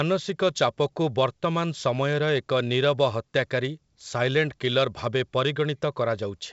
ମାନସିକ ଚାପକୁ ବର୍ତ୍ତମାନ ସମୟର ଏକ ନିରବ ହତ୍ୟାକାରୀ, ସାଇଲେଣ୍ଟ କିଲର୍, ଭାବେ ପରିଗଣିତ କରାଯାଉଛି